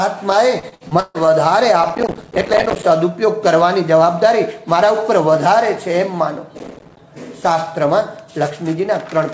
પરમાત્માએ મને વધારે આપ્યું એટલે એનો સદુપયોગ કરવાની જવાબદારી મારા ઉપર વધારે છે એમ માનો શાસ્ત્રમાં લક્ષ્મીજીના ત્રણ